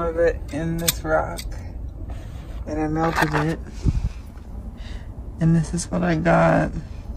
of it in this rock and I melted it. And this is what I got.